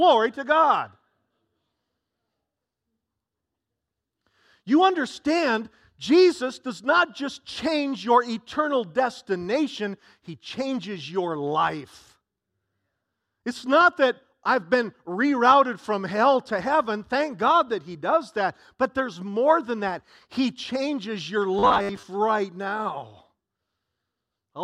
Glory to God. You understand, Jesus does not just change your eternal destination, He changes your life. It's not that I've been rerouted from hell to heaven. Thank God that He does that. But there's more than that. He changes your life right now. I